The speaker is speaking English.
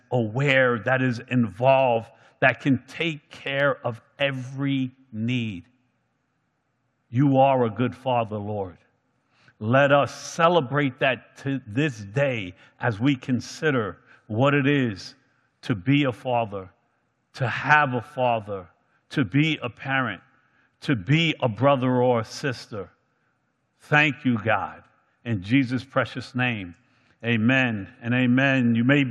aware, that is involved, that can take care of every need. You are a good father, Lord. Let us celebrate that to this day as we consider what it is to be a father, to have a father, to be a parent, to be a brother or a sister. Thank you, God. In Jesus' precious name, amen and amen. You may